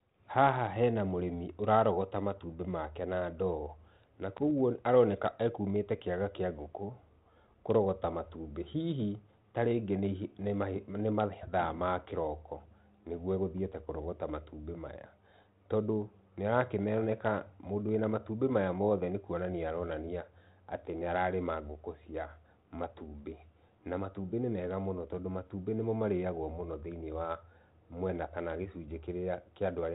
Haha hena mũrĩmi ũrarogota matumbĩ make na ndoo. Na koguo aroneka ekumĩte kĩaga kĩa ngũkũ kũrogota matumbĩ. Hihi ta rĩngĩ nĩ mathaa ma kĩroko nĩguo egũthiĩte kũrogota matumbĩ maya. Tondũ nĩarakĩoneka mũndũ wĩna matumbĩ maya mothe nĩkũonania aronania atĩ nĩararĩma ngũkũ cia matumbĩ. Na matumbĩ nĩ mega mũno, tondũ matumbĩ nĩmo marĩagwo mũno thĩ-ini wa mwena kana gĩcunjĩ kĩrĩa kia andũ arĩa